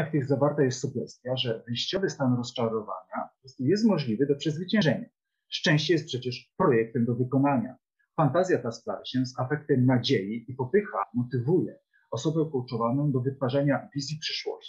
tych zawarta jest sugestia, że wyjściowy stan rozczarowania jest możliwy do przezwyciężenia. Szczęście jest przecież projektem do wykonania. Fantazja ta składa się z afektem nadziei i popycha, motywuje osobę coachowaną do wytwarzania wizji przyszłości,